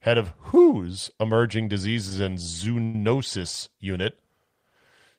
head of WHO's Emerging Diseases and Zoonosis Unit,